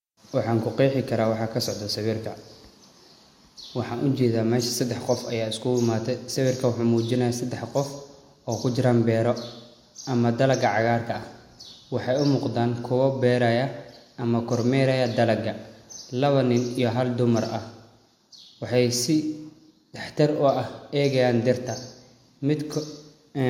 Waxaan ku qeexi kara waxa kasocda sawirkan waxaan u jeeda mesha sadax qof aya iskugu imaade sawirkan waxuu muujinaya sadax qof oo kujiran beero ama dalaga cagaarka ah. Waxay u muqdan kuwa beeraya ama kormeerayo dalaga laba nin iyo hal dumar ah waxay si taxadar oo ah eegayan dhirta